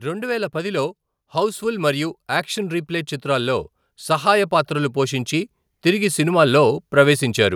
రెండువేల పదిలో 'హౌస్ఫుల్' మరియు 'యాక్షన్ రీప్లే' చిత్రాల్లో సహాయ పాత్రలు పోషించి తిరిగి సినిమాల్లో ప్రవేశించారు.